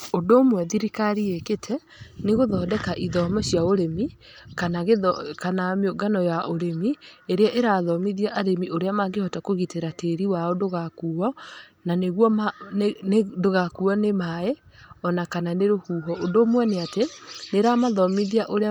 Ũndũ ũmwe thirikari ĩkite, nĩ gũthondeka ĩthomo cĩa ũrĩmi kana gĩtho kana mĩũngano ya ũrĩmi ĩrĩa ĩrathomithia arĩmi ũrĩa mangĩhota kũgitĩra tĩri wao ndũgakuwo, na niguo ma nĩ nĩ ndũgakuwo nĩ maĩĩ ona kana nĩ rũhuho. Ũndũ ũmwe nĩ atĩ, nĩĩramathomithia ũrĩa